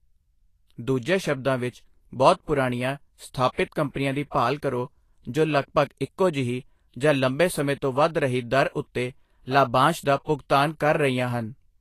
ਦੂਜੇ ਸ਼ਬਦਾਂ ਵਿੱਚ, ਬਹੁਤ ਪੁਰਾਣੀਆਂ, ਸਥਾਪਿਤ ਕੰਪਨੀਆਂ ਦੀ ਭਾਲ ਕਰੋ ਜੋ ਲਗਭਗ ਇਕੋ ਜਿਹੀ ਜਾਂ ਲੰਬੇ ਸਮੇਂ ਤੋਂ ਵੱਧ ਰਹੀ ਦਰ ਉੱਤੇ ਲਾਭਾਂਸ਼ ਦਾ ਭੁਗਤਾਨ ਕਰ ਰਹੀਆਂ ਹਨ।